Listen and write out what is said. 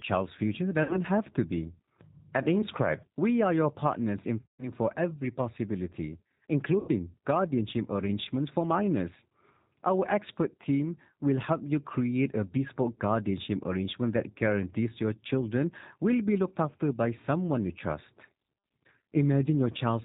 child's future doesn't have to be. At Inscribe, we are your partners in for every possibility, including guardianship arrangements for minors. Our expert team will help you create a bespoke guardianship arrangement that guarantees your children will be looked after by someone you trust. Imagine your child's